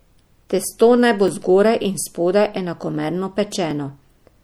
Testo naj bo zgoraj in spodaj enakomerno pečeno.